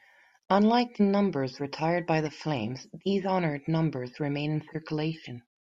Unlike the numbers retired by the Flames these honoured numbers remain in circulation.